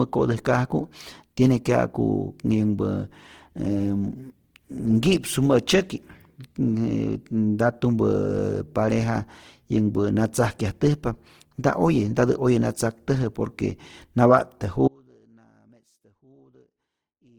ko'täjkajku' tiene que ja'ku yänhpä äm nki'psu mä'tzyäki' y je nta tumpä pareja yänhpä na tzäjkyajtäjpa, nta oye, nta oye na tzaktäjä por que na pa't'täjutä, y